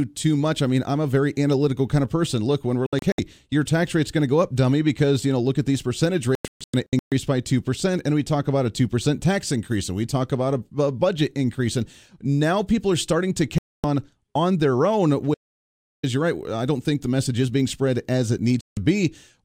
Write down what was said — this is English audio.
too much. I mean, I'm a very analytical kind of person. Look, when we're like, hey, your tax rate's going to go up, dummy, because, you know, look at these percentage rates where it's going to increase by 2%, and we talk about a 2% tax increase, and we talk about a, a budget increase. And now people are starting to catch on on their own because you're right I don't think the message is being spread as it needs be